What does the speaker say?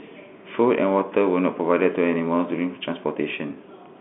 food and water were not provided to animals during transportation